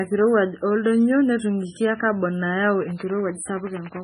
kirowuaj ooldonyio netunguekia kabon nayau enkirowuaj sapuk enkop.